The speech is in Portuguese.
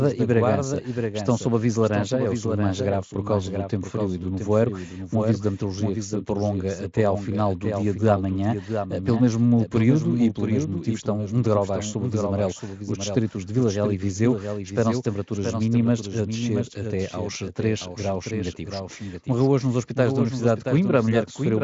da Guarda e Bragança estão sob aviso laranja, é o segundo mais grave por causa do tempo frio e do nevoeiro. Um aviso da meteorologia que se prolonga até ao final do dia de amanhã. Eh, pelo mesmo período e pelo mesmo motivo estão um degrau abaixo sob aviso amarelo os distritos de Vila Real e Viseu. Esperam-se temperaturas mínimas a descer até aos 3 graus negativos. Morreu hoje nos hospitais da Universidade de Coimbra